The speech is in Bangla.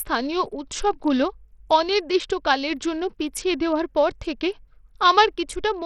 স্থানীয় উৎসবগুলো অনির্দিষ্টকালের জন্য পিছিয়ে দেওয়ার পর থেকে আমার কিছুটা